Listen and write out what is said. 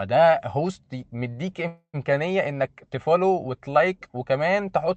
فده هوست مديك امكانيه انك تفولو وتلايك وكمان تحط